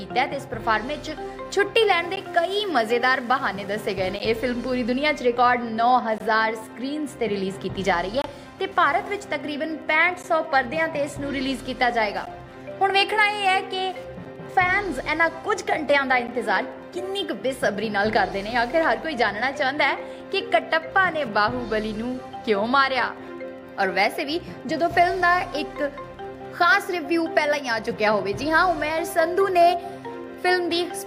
ਕੀਤਾ ਹੈ ਤੇ ਇਸ ਪ੍ਰੋਫਾਰਮੇ 'ਚ ਛੁੱਟੀ ਲੈਣ ਦੇ ਕਈ ਮਜ਼ੇਦਾਰ ਬਹਾਨੇ ਦੱਸੇ ਗਏ ਨੇ ਇਹ ਫਿਲਮ ਪੂਰੀ ਦੁਨੀਆ 'ਚ ਰਿਕਾਰਡ 9000 ਸਕਰੀਨਸ ਤੇ ਰਿਲੀਜ਼ ਕੀਤੀ ਜਾ ਰਹੀ ਹੈ ਤੇ ਭਾਰਤ ਵਿੱਚ ਤਕਰੀਬਨ 6500 ਪਰਦਿਆਂ ਤੇ ਇਸ ਨੂੰ ਰਿਲੀਜ਼ ਕੀਤਾ ਜਾਏਗਾ ਹੁਣ ਵੇਖਣਾ ਇਹ ਹੈ ਕਿ ਫੈਨਸ ਇਹਨਾਂ ਕੁਝ ਘੰਟਿਆਂ ਦਾ ਇੰਤਜ਼ਾਰ ਕਿੰਨੀ ਕੁ ਬੇਸਬਰੀ ਨਾਲ ਕਰਦੇ ਨੇ ਆਖਿਰ ਹਰ ਕੋਈ ਜਾਣਨਾ ਚਾਹੁੰਦਾ ਹੈ ਕਿ ਕਟੱਪਾ ਨੇ ਬਾਹੂਬਲੀ ਨੂੰ ਕਿਉਂ ਮਾਰਿਆ ਔਰ ਵੈਸੇ ਵੀ ਜਦੋਂ ਫਿਲਮ ਦਾ ਇੱਕ ਖਾਸ ਰਿਵਿਊ ਪਹਿਲਾਂ ਹੀ ਆ ਚੁੱਕਿਆ ਹੋਵੇ ਜੀ ਹਾਂ ਉਮੇਰ ਸੰਧੂ ਨੇ ਫਿਲਮ ਦੀ